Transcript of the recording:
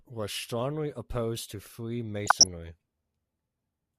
was strongly opposed to Freemasonry.